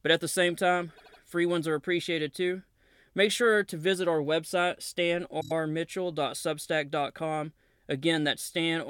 But at the same time, free ones are appreciated too. Make sure to visit our website, stanrmitchell.substack.com. Again, that's